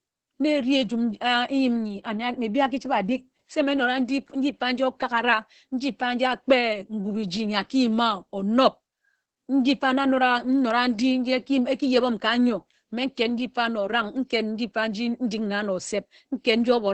na éreh ejum e nyim nyi ane maybe achibi ádik se mme n̄noda ndi nyip mfa nje okakara ngip mfa nje a kpe ngu biji nyi aki yim wā onob nji mfa na nnōdā nnodā ndi nji eki jebhim ka nyor mme ken nji mfa na orang ken nji mfa ndik na nó oseb ken nje obora